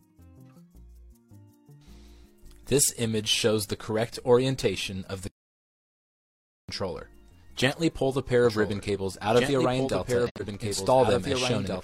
This image shows the correct orientation of the controller. Gently pull the pair of ribbon cables out of the Orion Delta and install them as shown in the